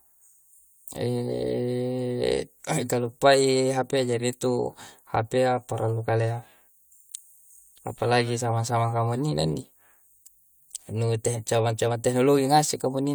ni kaluppai hapea. Jari intu hapea parallu kalea. Apalagi samang-samang kamunnina inni, nu teh, nu cabang-cabang tehnologi ngase' kamunnina